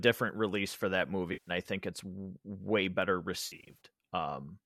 different release for that movie, I think it's w- way better received um,